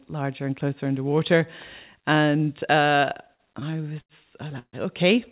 larger and closer underwater. And uh, I was like, okay,